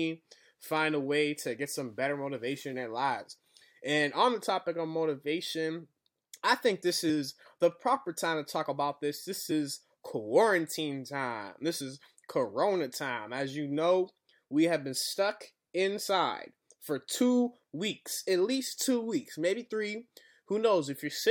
me, find a way to get some better motivation in their lives. And on the topic of motivation, I think this is the proper time to talk about this. This is quarantine time. This is corona time. As you know, we have been stuck inside for two weeks, at least two weeks, maybe three. Who knows if you're sick,